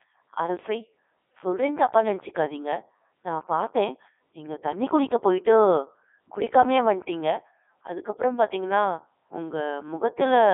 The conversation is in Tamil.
அரசை சொல்றேன்னு தப்பா நினச்சிக்காதீங்க நான் பார்த்தேன் நீங்கள் தண்ணி குடிக்க போயிட்டு குடிக்காமையே வந்துட்டீங்க அதுக்கப்புறம் பாத்தீங்கன்னா உங்க முகத்துல